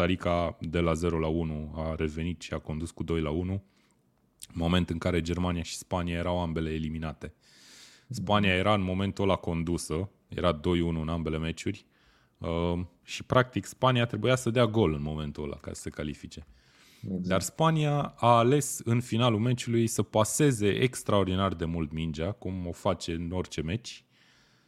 Rica de la 0 la 1 a revenit și a condus cu 2 la 1, moment în care Germania și Spania erau ambele eliminate. Spania era în momentul ăla condusă, era 2-1 în ambele meciuri uh, și practic Spania trebuia să dea gol în momentul ăla ca să se califice. Exact. Dar Spania a ales în finalul meciului să paseze extraordinar de mult mingea, cum o face în orice meci,